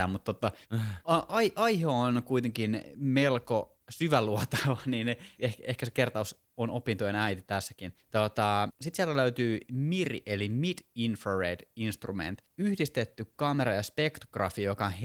mutta tota, ai- aihe on kuitenkin melko syväluotava, niin ehkä, ehkä se kertaus on opintojen äiti tässäkin. Tota, Sitten sieltä löytyy MIR, eli Mid-Infrared Instrument, yhdistetty kamera- ja spektrografi, joka on